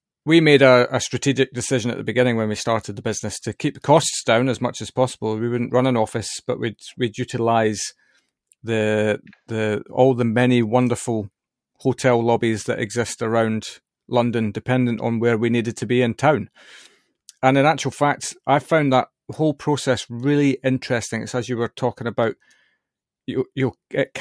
we made a, a, strategic decision at the beginning when we started the business to keep the costs down as much as possible. We wouldn't run an office, but we'd we'd utilize the the all the many wonderful hotel lobbies that exist around London, dependent on where we needed to be in town. And in actual fact, I found that whole process really interesting. It's as you were talking about you you it